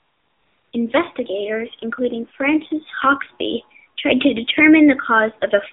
Investigators, including Francis Hauksbee, tried to determine the cause of the